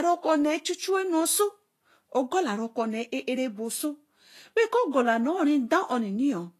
re okone ɛchuchuu-eau oso ogola re koneneh e'eraebo so we kɔ ogola re indaa un iii